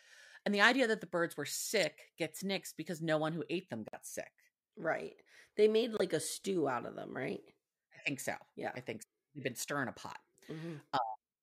And the idea that the birds were sick gets nixed because no one who ate them got sick. Right. They made like a stew out of them, right? I think so. Yeah. I think so. they've been stirring a pot. Mm-hmm. Um,